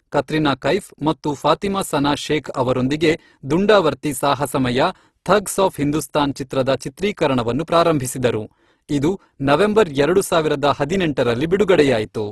ಕತ್ರಿನಾ ಕೈಫ್ ಮತ್ತು ಫಾತಿಮಾ ಸನಾ ಶೇಖ್ ಅವರೊಂದಿಗೆ ದುಂಡಾವರ್ತಿ ಸಾಹಸಮಯ 'ಥಗ್ಸ್ ಆಫ್ ಹಿಂದೂಸ್ತಾನ್' ಚಿತ್ರದ ಚಿತ್ರೀಕರಣವನ್ನು ಪ್ರಾರಂಭಿಸಿದರು, ಇದು ನವೆಂಬರ್ ಎರಡು ಸಾವಿರದ ಹದಿನೆಂಟರಲ್ಲಿ ಬಿಡುಗಡೆಯಾಯಿತು.